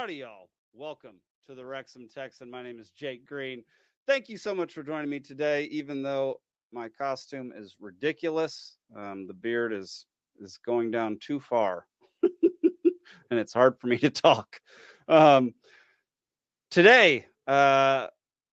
y'all. Welcome to the Wrexham Texan. My name is Jake Green. Thank you so much for joining me today, even though my costume is ridiculous. Um, the beard is is going down too far, and it's hard for me to talk. Um, today, uh,